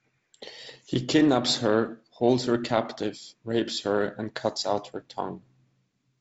He kidnaps her, holds her captive, rapes her, and cuts out her tongue.